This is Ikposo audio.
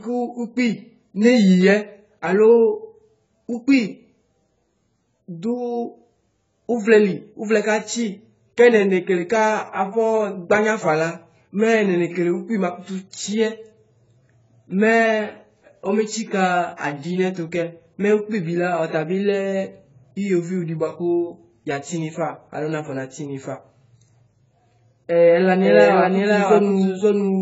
kʋ ʋkpi, neyiyɛ alo ʋkpi dʋ ʋvlɛli ʋvlɛ tatsi kɛnayi nekela ka afɔ gbanya fala mɛ ɛnanekele ʋkpi makʋtʋ tsiyɛ mɛ ɔmetsika adi nɛtu kɛ mɛ ʋkpi bila ɔtabi lɛ iwoviʋ di bʋakʋ yatini fa, alʋ nafɔ natini fa, ɛlaniɛ la wakʋtʋ zɔnʋ